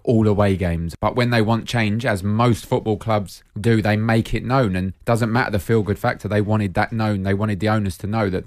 all away games. But when they want change, as most football clubs do, they make it known. And doesn't matter the feel good factor. They wanted that known. They wanted the owners to know that